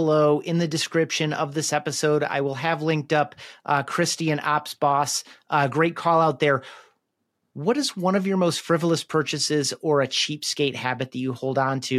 below in the description of this episode, I will have linked up uh, Christy and Ops Boss. Uh, great call out there. What is one of your most frivolous purchases or a cheapskate habit that you hold on to,